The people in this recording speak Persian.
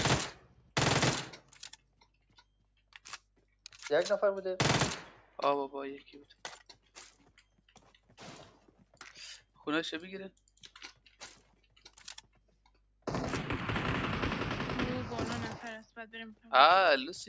پنج نفر بوده آ بابا یکی بود خونه شو بگیره آه لوسیفر